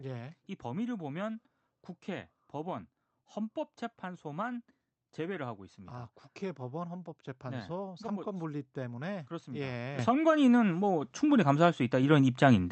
예. 이 범위를 보면 국회, 법원, 헌법재판소만 제외를 하고 있습니다. 아, 국회 법원 헌법재판소 네. 그러니까 뭐 삼권 분리 때문에 그렇습니다. 예. 그러니까 선관위는 뭐 충분히 감사할 수 있다 이런 입장인데